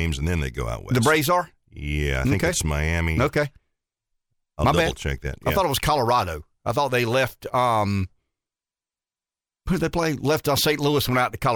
games, and then they go out west. The Braves are. Yeah, I think okay. it's Miami. Okay. I'll My double bad. check that. Yeah. I thought it was Colorado. I thought they left. Um, who they play? Left off uh, St. Louis went out to